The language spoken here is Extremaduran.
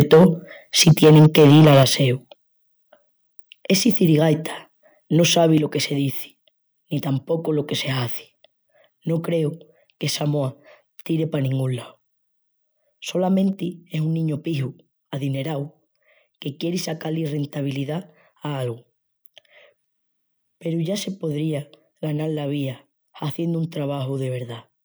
tó si tienin que dil al asseu. Essi cirigaitas no sabi lo que se dizi, ni tampocu lo que se hazi. No creu que essa moa tiri pa nengún lau. Solamenti es un niñu piju adinerau que quieri sacá-li rentabilidá a algu, peru ya se podría ganal la vía haziendu un trabaju de verdá